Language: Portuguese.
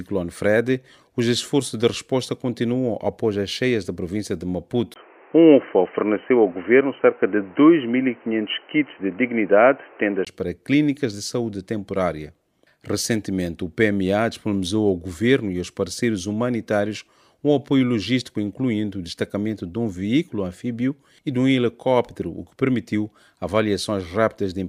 ciclone Fred, os esforços de resposta continuam após as cheias da província de Maputo. Um UFO forneceu ao governo cerca de 2.500 kits de dignidade, tendas para clínicas de saúde temporária. Recentemente, o PMA disponibilizou ao governo e aos parceiros humanitários um apoio logístico, incluindo o destacamento de um veículo anfíbio e de um helicóptero, o que permitiu avaliações rápidas de